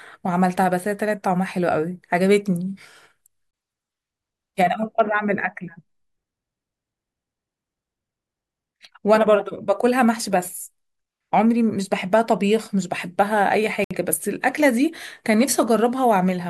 وعملتها بس هي طلعت طعمها حلو قوي عجبتني يعني اول مره اعمل اكله وانا برضو باكلها محشي بس عمري مش بحبها طبيخ مش بحبها اي حاجه بس الاكله دي كان نفسي اجربها واعملها